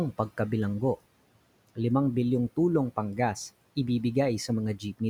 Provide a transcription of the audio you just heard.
pagkabilanggo. Limang bilyong tulong panggas ibibigay sa mga jeepney